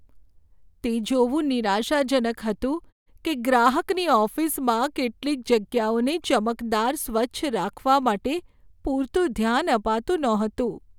તે જોવું નિરાશાજનક હતું કે ગ્રાહકની ઓફિસમાં કેટલીક જગ્યાઓને ચમકદાર સ્વચ્છ રાખવા માટે પૂરતું ધ્યાન અપાતું નહોતું.